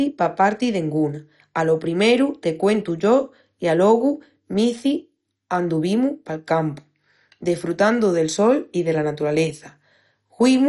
pa parti denguna? Alo primeru te cuentu yo i alogu m'izis, anduvimus pal campu, desfrutandu del sol i dela naturaleza. Huimus